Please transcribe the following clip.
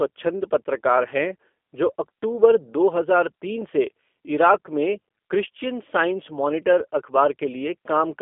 स्वच्छंद पत्रकार हैं, जो अक्टूबर दो हजार तीन से इराक में क्रिश्चियन साइंस मॉनिटर अखबार के लिए काम